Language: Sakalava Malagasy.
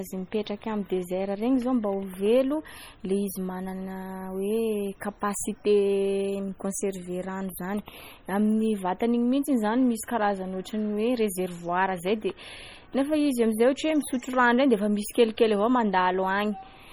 mipetraky am'désert regny zao mba ho velo, le izy manana hoe capacité miconserver rano zany. Amin’ny vatany iny mihitsiny zany misy karazany ohatry ny hoe réservoir zay de nefa izy am’zay ohatra hoe misotro rano eny de fa misy kelikely avao mandalo agny.